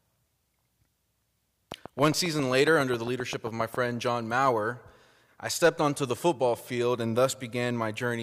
One season later, under the leadership of my friend John Maurer, I stepped onto the football field and thus began my journey